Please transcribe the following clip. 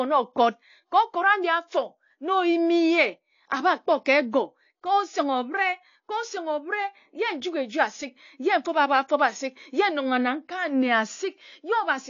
fone okot ka okot ambi afo na o yim ye a bha kpo ka ego ka osenghe obhare ka osenghe obhəre ye njugha eju asik, ye nfobha afobha asik ye n nungha na nkae nne asik ye obhasi